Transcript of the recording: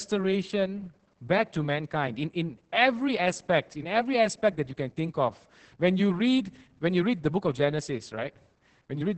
restoration back to mankind in, in every aspect, in every aspect that you can think of. When you read, when you read the book of Genesis, right? When you read